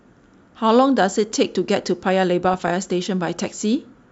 how long does it take to get to Paya Lebar Fire Station by taxi